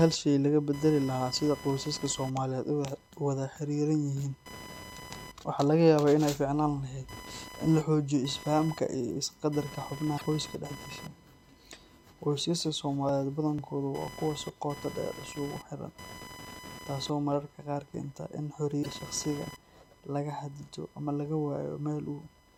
hal shay laga beddeli lahaa sida qoysaska Soomaaliyeed u wada xiriran yihiin, waxaa laga yaabaa inay fiicnaan lahayd in la xoojiyo isfahamka iyo isqadarka xubnaha qoyska dhexdiisa. Qoysaska Soomaaliyeed badankoodu waa kuwo si qoto dheer isugu xidhan, taasoo mararka qaar keenta in xorriyadda shakhsiga la xaddido ama laga waayo meel uu